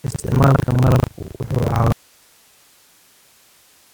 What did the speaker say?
Isticmaalka malabku wuxuu caawiyaa